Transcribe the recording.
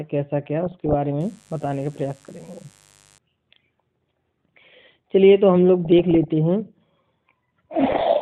कैसा क्या उसके बारे में बताने का प्रयास करेंगे चलिए तो हम लोग देख लेते हैं